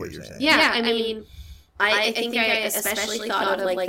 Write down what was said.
what you're saying. Yeah, I mean, I I think I especially thought of like